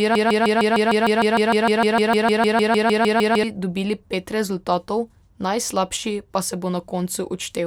dobili pet rezultatov, najslabši pa se bo na koncu odštel.